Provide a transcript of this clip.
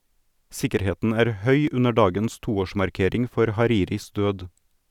Sikkerheten er høy under dagens toårsmarkering for Hariris død.